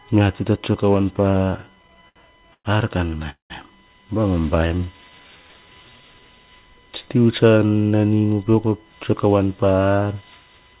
miati ta tsoe kavuan pa ar kan naim. Baim a baim, tsi ti tsan nao em inu pio ko tsoe ka voan pa ar,